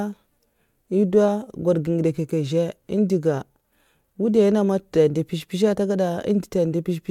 eh dwo gwodga ngide nkye nkye za' ehn dui ga wudai nenga mak nta dwu' da mpezh mpeza nte gada nte da dui mpez'mpeza